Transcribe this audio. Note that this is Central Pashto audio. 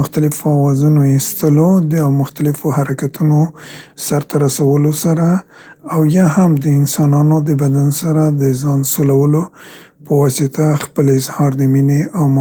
مختلفو اوازونو ایستلو، د او مختلفو حرکتونو سرته رسولو سره او یا هم د انسانانو د بدن سره د ځان سولولو په واسطه خپل اظهار د مینې او